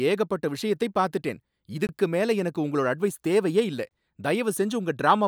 ஏகப்பட்ட விஷயத்தை பாத்துட்டேன், இதுக்கு மேல எனக்கு உங்களோட அட்வைஸ் தேவையே இல்ல, தயவு செஞ்சு உங்க டிராமாவ